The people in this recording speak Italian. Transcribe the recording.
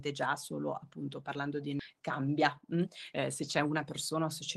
già solo appunto parlando di cambia mh, mm, eh, se c'è una persona o se ce